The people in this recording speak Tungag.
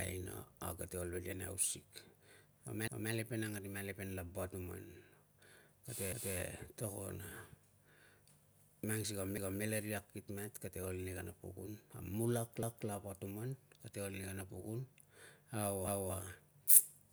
aina a kate ol ve nia nei hausik. Malepen ang kate malepen laba tuman. Kate tokon a mang sikei a malaria kitmat kate ol nei kana pukun, a mulak lava tuman kate ol nei kana pukun. Au, a